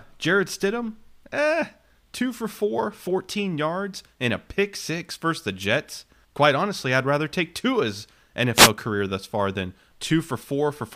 Jarrett Stidham, eh, two for four, 14 yards, and a pick six versus the Jets. Quite honestly, I'd rather take Tua's NFL career thus far than two for four for